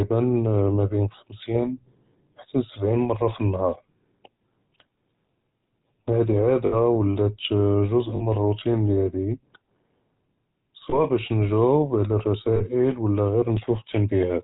מַאבִּין חְ'מְסִין חַתּّى סַבְעִין מַרָה פַלְנהַאר, הַדִי לְעַאדַה וַלַאת גּוּזְء מִן לְרוּטִין דִיַאלִי, סְוַא בַּאש נְגַ'וֶב עַלַא לְרַסַאאֶל ו לַאגִ'יר נְשׁוּף לְתַנְבִּיהַאת.